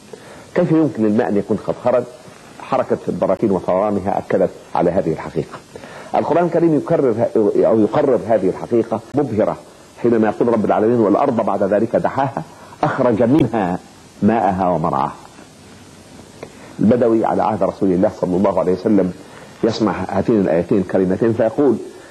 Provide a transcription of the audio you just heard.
كيف يمكن الماء أن يكون قد خرج حركة البراكين وفورانها أكدت على هذه الحقيقة القرآن الكريم يكرر أو يقرر هذه الحقيقة مبهرة حينما يقول رب العالمين والأرض بعد ذلك دحاها أخرج منها ماءها ومرعاها البدوي على عهد رسول الله صلى الله عليه وسلم يسمع هاتين الآيتين الكريمتين فيقول